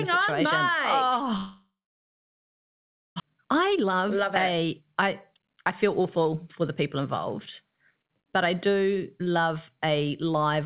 the situation. on Oh, I love love it. A, I I feel awful for the people involved, but I do love a live